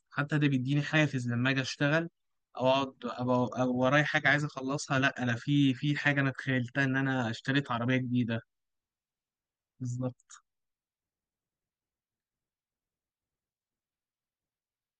حتى ده بيديني حافز لما أجي أشتغل أو أقعد أبقى أبقى ورايا حاجة عايز أخلصها لأ أنا في في حاجة أنا تخيلتها إن أنا اشتريت عربية جديدة بالظبط